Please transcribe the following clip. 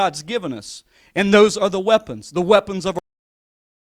God's given us. And those are the weapons, the weapons of